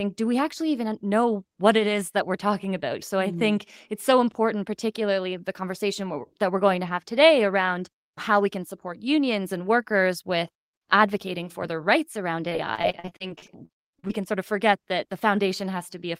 think, do we actually even know what it is that we're talking about? So I mm-hmm. think it's so important, particularly the conversation that we're going to have today around how we can support unions and workers with advocating for their rights around AI. I think we can sort of forget that the foundation has to be a